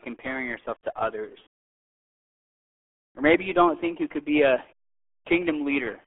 comparing yourself to others. Or maybe you don't think you could be a kingdom leader